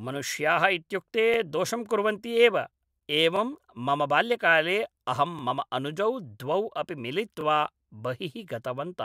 मनुष्याः इत्युक्ते दोषं कुर्वन्ति एव एवं मम बाल्यकाले अहं मम अनुजौ द्वौ अपि मिलित्वा बहिः गतवन्तः